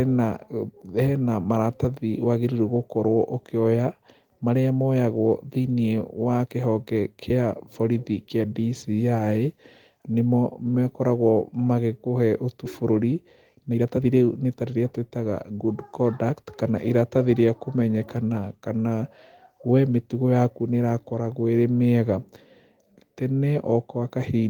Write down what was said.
hena maratathi wagĩrĩirwo gũkorwo ũkĩoya, marĩa moyagwo thĩiniĩ wa kĩhonge kĩa borithi kĩa DCI. Nĩmo makoragwo magĩkũhe ũtungata bũrũri, na iratathi rĩu nĩta rĩrĩa twĩtaga good conduct, kana iratathi rĩa kũmenyekana kana we mĩtugo nĩ ĩrakoragwo ĩrĩ mĩega. Tene o gwa kahinda